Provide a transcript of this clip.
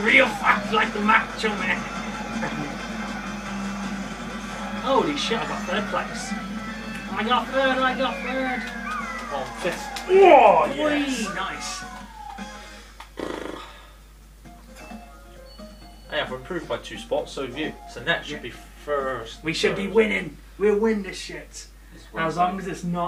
real fight like the Macho Man? Holy shit, I got third place. I got third, I got third. Oh, fifth. Oh, oh yes. Wee, nice. I've improved by two spots, so have you. So next should yeah. be first. We should first. be winning. We'll win this shit. As long as it's not